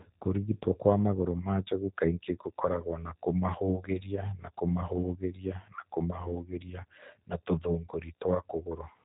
Kũrigitwo kwa magũrũ ma njogu kaingĩ kũkoragwo na kũmahũũgĩria na kũmahũũgĩria na kũmahũũgĩria na tũthũngũri twa kũgũrũ.